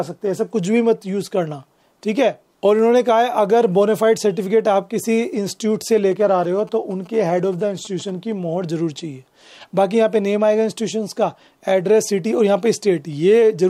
सकते ऐसा कुछ भी मत यूज़ करना ठीक है और इन्होंने कहा है अगर बोनाफाइड सर्टिफिकेट आप किसी इंस्टीट्यूट से लेकर आ रहे हो तो उनके हेड ऑफ़ द इंस्टीट्यूशन की मोहर ज़रूर चाहिए बाकी यहाँ पे नेम आएगा इंस्टीट्यूशन का एड्रेस सिटी और यहाँ पे स्टेट ये ज़रूर